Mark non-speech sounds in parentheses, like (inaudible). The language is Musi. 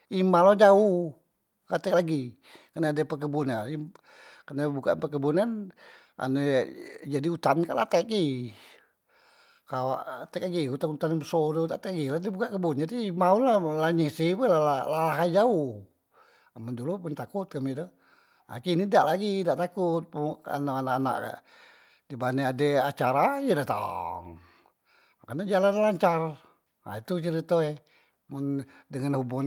imau la jaoh, katek lagi, karne la ade perkebunan, karne bukaan perkebunan anu ye jadi utan kak la dak tek gi, kawa e (hesitation) utan- utan yang beso tu la tek gi, la di buka kebon jadi imau la nyese pulo la lahai jaoh, amen dulu man takot kami tu, kini la dak lagi dak takot anak- anak kak dimane ade acara ye datang, karne jalan la lancar ha tu cerito e mun dengan hubungan